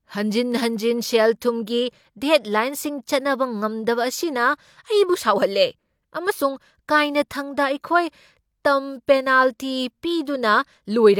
ꯍꯟꯖꯤꯟ ꯍꯟꯖꯤꯟ ꯁꯦꯜ ꯊꯨꯝꯒꯤ ꯗꯦꯗꯂꯥꯏ꯭ꯟꯁꯤꯡ ꯆꯠꯅꯕ ꯉꯝꯗꯕ ꯑꯁꯤꯅ ꯑꯩꯕꯨ ꯁꯥꯎꯍꯜꯂꯦ, ꯑꯃꯁꯨꯡ ꯀꯥꯏꯅꯊꯪꯗ ꯑꯩꯈꯣꯏ ꯇꯝ ꯄꯦꯅꯥꯜꯇꯤ ꯄꯤꯗꯨꯅ ꯂꯣꯏꯔꯒꯅꯤ꯫